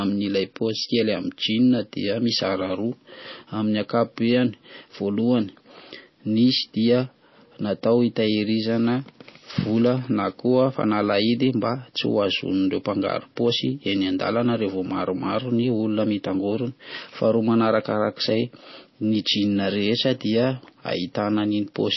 amin'ilay posy kely amin'ny jeans dia mizara roa, amin'ny ankapobeny voalohany misy dia natao hitehirizana vola na koa fanalahidy mba tsy azon'ireo mpangaro pôsy revo maromaro ny olona mitangorona, faharoa marakarak'izay ny jeans rehetra dia ahitana an'iny pôsy